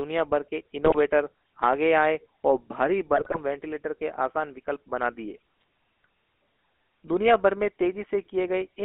दुनिया भर के इनोवेटर आगे आए और भारी भरकम वेंटिलेटर के आसान विकल्प बना दिए दुनिया भर में तेजी से किए गए